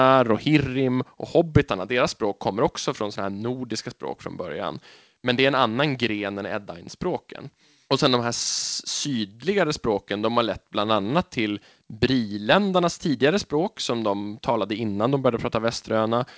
Rohirrim och Hobbitarna, deras språk kommer också från sådana här nordiska språk från början. Men det är en annan gren än Eddine-språken. Och sen de här sydligare språken, de har lett bland annat till Briländarnas tidigare språk som de talade innan de började prata väströna